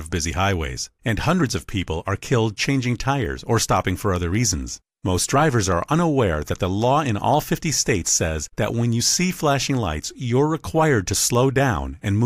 of busy highways, and hundreds of people are killed changing tires or stopping for other reasons. Most drivers are unaware that the law in all 50 states says that when you see flashing lights, you're required to slow down and move